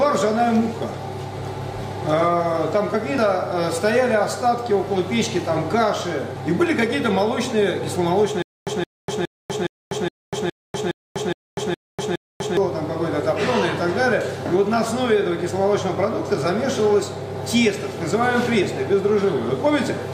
была ржаная мука. А, там какие-то э, стояли остатки около печки, там каши, и были какие-то молочные, кисломолочные было там какое-то топленое и так далее. И вот на основе этого кисломолочного продукта замешивалось тесто, так называемое пресное, бездрожжевое. Вы помните,